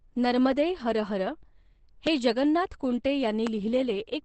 नर्मदेऽऽ हर हर हे जगन्नाथ कुंटे ह्यांनी लिहिलेले एक